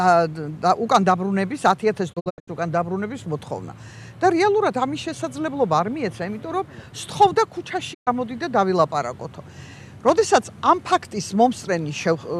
უკან დაბრუნების 10000 დოლარის უკან დაბრუნების მოთხოვნა. და რეალურად ამის შესაძლებლობა არ მიეცა, იმიტომ რომ სთხოვდა ქუჩაში გამოდიდა დავილაპარაკოთო. როდესაც ამ ფაქტის მომსწრენი